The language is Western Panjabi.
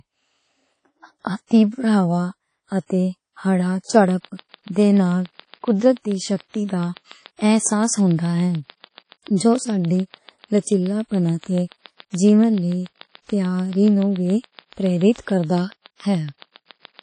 اتھے پُرہوا اتے ہڈّا چُبھن دے نال قدرت دی شکتی دا احساس ہوندا ہے۔ جو ساڈی لچک اتے جیون لئی تیار رہن نوں وی پریریت کردا ہے۔